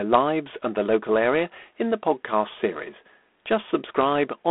lives and the local area in the podcast series. Just subscribe on